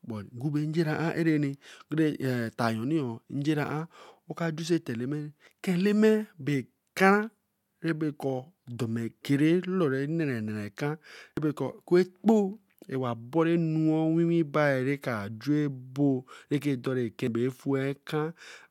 but ngobe erani, eta oni njeraran. ka ju san eta eleme. Eleme bae karan abeko de me kere lo ni nere karan abekor ku ekpo ba bo nwiwinbi ra ka ju abo ra kae dorinke wa kan.